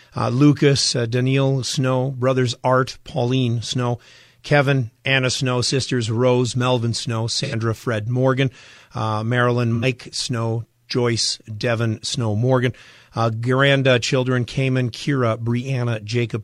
uh, Lucas, uh, Daniil Snow, brothers Art, Pauline Snow, Kevin, Anna Snow, sisters Rose, Melvin Snow, Sandra, Fred Morgan, uh, Marilyn, Mike Snow, Joyce, Devon Snow Morgan, uh, Granda children, Cayman, Kira, Brianna, Jacob,